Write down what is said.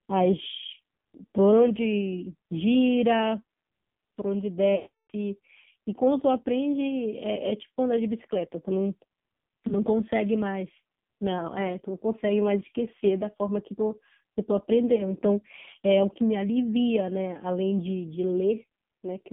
As, por onde gira, por onde desce. E quando tu aprende, é, é tipo andar de bicicleta. Tu não consegue mais. Não, é, tu não consegue mais esquecer da forma que tu, que tu aprendeu. Então, é o que me alivia, né? Além de, de ler, né? Que